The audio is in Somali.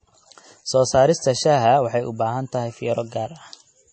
Soo saarista shaaha waxay u baahan tahay fiiro gaar ah.